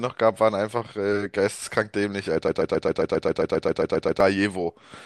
noch gab, waren einfach äh, geisteskrank dämlich, Alter. Sarajevo.